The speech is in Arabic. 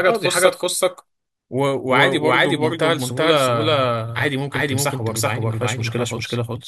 اه دي حاجه تخصك و... وعادي برضه بمنتهى السهوله عادي ممكن تمسحه برضه عادي ما فيهاش مشكله خالص